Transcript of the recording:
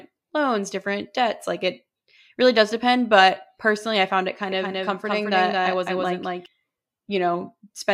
loans different debts like it really does depend but personally i found it kind of comforting that i wasn't like you know, spending